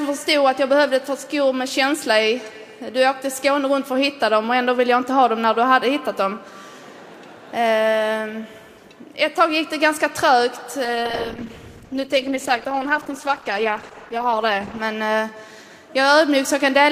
förstod att jag behövde ta skor med känsla i du åkte Skåne runt för att hitta dem och ändå ville jag inte ha dem när du hade hittat dem. Ehm, ett tag gick det ganska trögt. Ehm, nu tänker ni säkert, har hon haft en svacka? Ja, jag har det. Men eh, jag är ödmjuk så jag kan dela